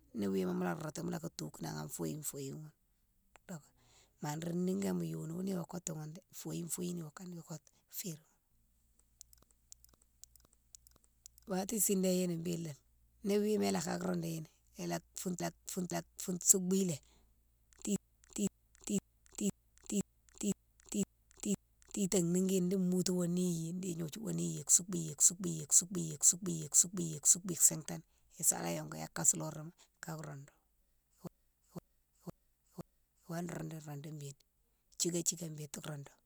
ni wima mola roudoutini mola ka touhiki nan an foyine foyine doké. Ma nro nigoma yoni ghounni wo kotoughounne dé foyine foyine ikane nro kotou, férine. Wati isidéyine béghine ni wima ila ka roudoughi ila foun, souboughi lé titane niguighi di moutone wa nighi di gnodiou wo nihi soubou sitane isala yongou ghi an kasoulore ma ka roudou iwa roudoughi roudoughi bélé, thiké thiké bélé tou roudou.